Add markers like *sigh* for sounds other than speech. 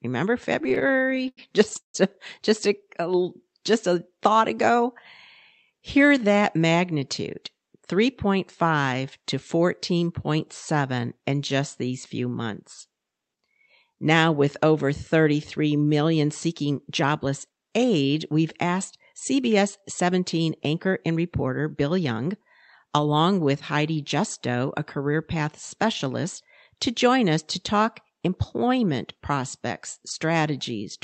Remember February? *laughs* Just a, just a, a just a thought ago. Hear that magnitude. 3.5 to 14.7 in just these few months. Now, with over 33 million seeking jobless aid, we've asked CBS 17 anchor and reporter Bill Young along with Heidi Justo, a career path specialist, to join us to talk employment prospects, strategies,